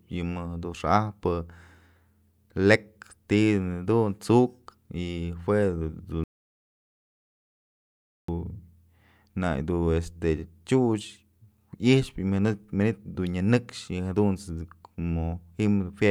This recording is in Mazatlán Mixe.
yëmëk dun xa'ajpë lek ti'i dë mëj jadun, t'suk y jue du na du este chyuchë i'ixpë y manitë dun nyënëx jadunt's dun komo ji'im jue